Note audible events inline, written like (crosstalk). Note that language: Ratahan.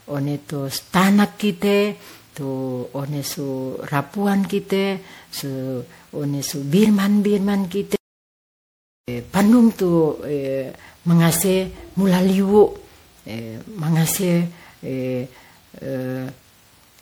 one tu (hesitation) stanak kite tu onesu rapuan kite, onesu birman-birman kite, panuntu mengase mulaliwu' mangase (hesitation)